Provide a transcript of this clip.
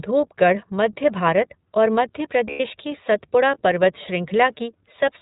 धूपगढ़ मध्य भारत और मध्य प्रदेश की सतपुड़ा पर्वत श्रृंखला की सबसे